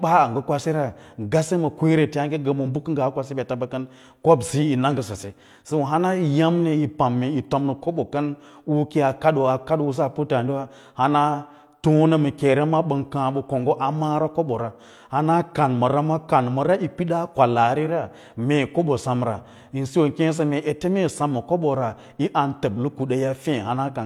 ɓaa ngə kwasiya, ngase ma kweẽreteyaãge ngə ma bə kə ngaa kwasi ɓeta kən kobsiyi yi na ngə saye yo hananya’mni yi pam mee yi fom ma koɓo kən u ki yaa kadwa kad usu a puttǎǎdiwawa hana tone ma kere ma ɓan kaã ɓa konggo a mava kobora hana kanməra ma kanməra yi pidaa kwalaari ra mee yi sem ama kobo ra yi am təblə kudaya feẽ hana kan